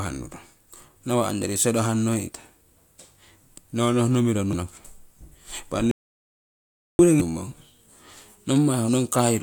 nurong nawa' ongyori soroha noita nonohno miro niu Impa nii uringii numong nommai nong kairu